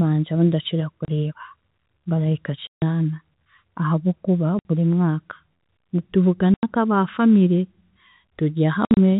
bangye abundakira kureeba, barahika kinaana ahabw'okuba buri mwaka nitubugana nk'aba family turya hamwe